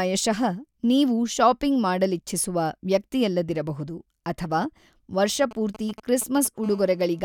ಪ್ರಾಯಶಃ ನೀವು ಶಾಪಿಂಗ್ ಮಾಡಲಿಚ್ಛಿಸುವ ವ್ಯಕ್ತಿಯಲ್ಲದಿರಬಹುದು ಅಥವಾ ವರ್ಷಪೂರ್ತಿ ಕ್ರಿಸ್ಮಸ್ ಉಡುಗೊರೆಗಳಿಗಾಗಿ